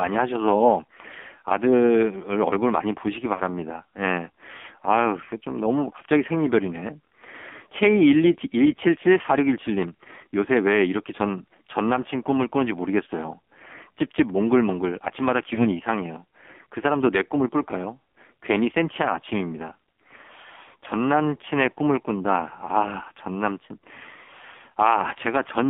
많이 하셔서 아들 얼굴 많이 보시기 바랍니다. 예. 아유, 좀 너무 갑자기 생이별이네. K1212774617님, 요새 왜 이렇게 전, 전 남친 꿈을 꾸는지 모르겠어요. 찝찝 몽글몽글, 아침마다 기분이 이상해요. 그 사람도 내 꿈을 꿀까요? 괜히 센티한 아침입니다. 전 남친의 꿈을 꾼다. 아, 전 남친. 아, 제가 전